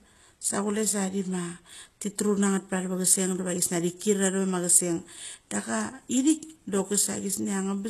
sa kule sa thidrut nget patha seng va kisngecha titin a vacha seng. Daka ithik do kosa abes